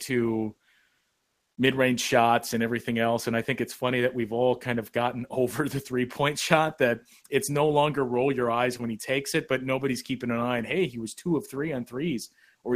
to mid-range shots and everything else and i think it's funny that we've all kind of gotten over the three-point shot that it's no longer roll your eyes when he takes it but nobody's keeping an eye on hey he was two of three on threes or